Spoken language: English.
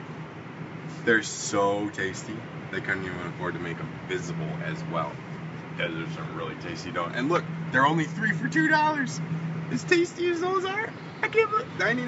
they're so tasty, they couldn't even afford to make them visible as well. Because there's some really tasty donuts. And look, they're only three for $2. As tasty as those are, I can't believe 99